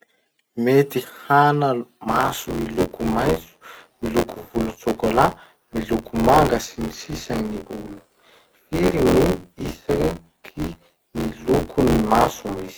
Mety hana maso miloko maitso, mloko volo chocolat, miloko manga, sns gny olo. Firy gny isaky lokon'ny maso misy?